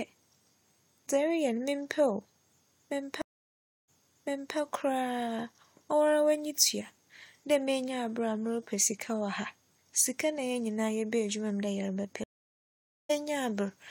Dza ereyɛ no memmpɛ o, memmpɛ koraa. ͻwoara w'enyi tua dɛ m'enyi aber a merepɛ sika wͻ ha. Sika na hɛn nyinara yɛbaa edwuma mu dɛ yɛrebɛpɛ. M'enyiwa aber,